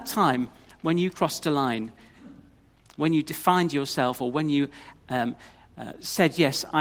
time when you crossed a line, when you defined yourself, or when you um, uh, said, Yes, I